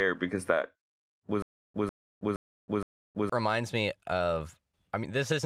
because that was reminds me of I mean, this isn't